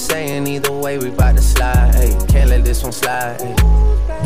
saying? Either way, we bout to slide. Can't let this one slide.